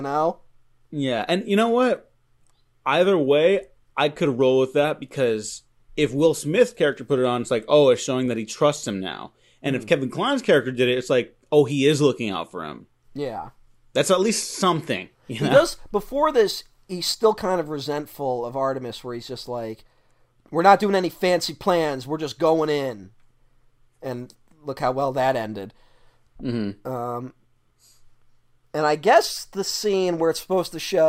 know? Yeah, and you know what? Either way, I could roll with that because if Will Smith's character put it on, it's like, oh, it's showing that he trusts him now. And mm-hmm. if hmm. Kevin Kline's character did it, it's like, oh, he is looking out for him. Yeah. That's at least something. You know? He does before this, he's still kind of resentful of Artemus where he's just like, We're not doing any fancy plans, we're just going in. And look how well that ended. Mm-hmm. Um, and I guess the scene where it's supposed to show